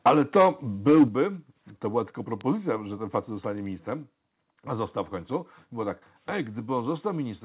ale to byłby, to była tylko propozycja, że ten facet zostanie ministrem, a został w końcu. Było tak, ej, gdyby on został ministrem,